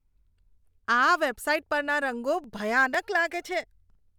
આ વેબસાઇટ પરના રંગો ભયાનક લાગે છે.